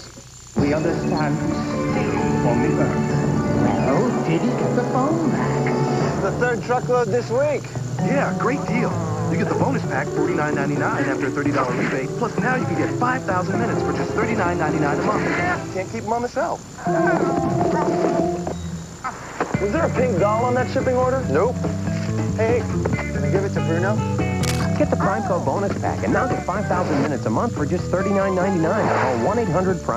We understand you stayed on the Earth. Well, did he get the phone back? The third truckload this week. Yeah, great deal. You get the bonus pack, $49.99 after a $30 rebate. Plus, now you can get 5,000 minutes for just $39.99 a month. Can't keep them on the shelf. Was there a pink doll on that shipping order? Nope. Hey, Get the Primeco bonus pack and now get 5,000 minutes a month for just $39.99 Call 1-800-PRIMECO.